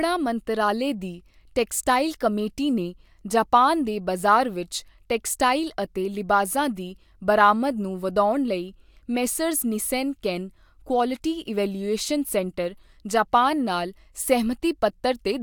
ਮੰਤਰਾਲੇ ਦੀ textile committee ਨੇ ਜਾਪਾਨ ਦੇ ਬਾਜ਼ਾਰ ਵਿੱਚ ਟੈਕਸਟਾਈਲ ਅਤੇ ਲਿਬਾਸਾਂ ਦੀ ਬਰਾਮਦ ਨੂੰ ਵਧਾਉਣ ਲਈ Messrs Nissenken quality evaluation centre, Japan ਨਾਲ ਸਹਿਮਤੀ ਪੱਤਰ ਤੇ